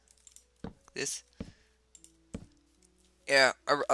This. Yeah, I, I